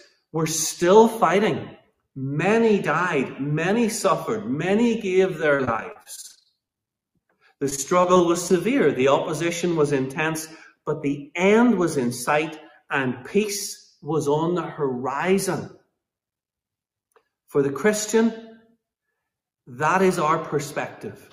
were still fighting. Many died, many suffered, many gave their lives. The struggle was severe, the opposition was intense, but the end was in sight and peace was on the horizon. For the Christian, that is our perspective.